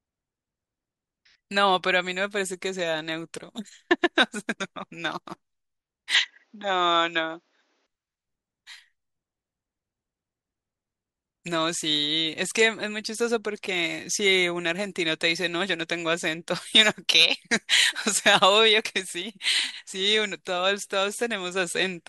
no, pero a mí no me parece que sea neutro. O sea, No, no, no. No, sí, es que es muy chistoso porque si un argentino te dice, no, yo no tengo acento, y uno, ¿qué? O sea, obvio que sí. Sí, uno, todos, todos tenemos acento,